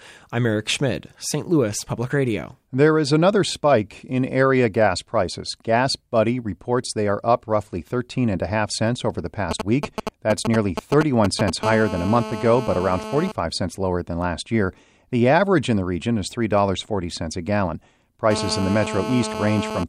I'm Eric Schmid, St. Louis Public Radio. There is another spike in area gas prices. GasBuddy reports they are up roughly 13 and a half cents over the past week that's nearly 31 cents higher than a month ago, but around 45 cents lower than last year. The average in the region is $3.40 a gallon. Prices in the Metro East range from